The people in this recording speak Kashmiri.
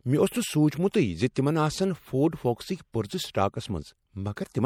مےٚ اوس نہٕ سونٛچمتٕے زِ تِمن آسَن فورڈ فوکسٕکۍ پُرزٕ سٹاكس منز مگر تمن